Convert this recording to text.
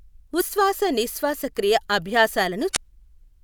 ఉశ్వాస నిశ్వాస క్రియ అభ్యాసాలను